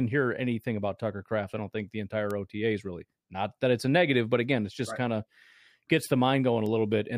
didn't hear anything about Tucker Kraft. I don't think the entire OTA is really not that it's a negative, but again, it's just right. kind of gets the mind going a little bit. And